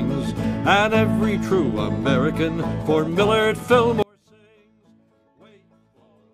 and every true American for Millard Fillmore